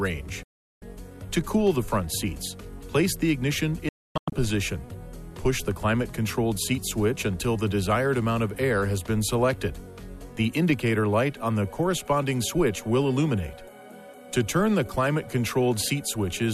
range. To cool the front seats, place the ignition in the on position push the climate-controlled seat switch until the desired amount of air has been selected. The indicator light on the corresponding switch will illuminate. To turn the climate-controlled seat switches